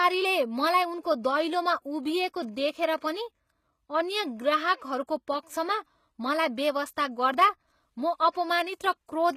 अधिकारीले मलाई उनको दैलोमा उभिइएको देखेर पनि अन्य ग्राहकहरूको पक्षमा मलाई बेवास्ता गर्दा म अपमानित र क्रोधित